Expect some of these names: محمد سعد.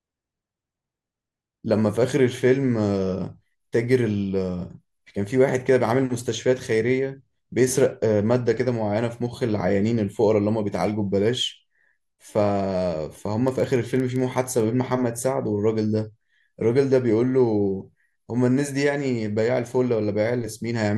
لما في آخر الفيلم آه، تاجر ال آه، كان في واحد كده بيعامل مستشفيات خيرية بيسرق آه، مادة كده معينة في مخ العيانين الفقراء اللي هم بيتعالجوا ببلاش ف... فهم في آخر الفيلم في محادثة بين محمد سعد والراجل ده الراجل ده بيقول له هم الناس دي يعني بياع الفل ولا بياع الياسمين هيعملوا